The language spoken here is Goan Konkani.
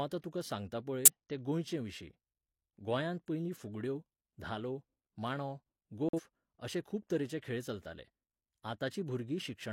आता तुका सांगतां पळय, ते गोंयचेविशीं.गोंयांत पयलीं फुगड्यो, धालो, मांडो, गोफ, अशे खूब तरेचे खेळ चलताले. आताची भुरगीं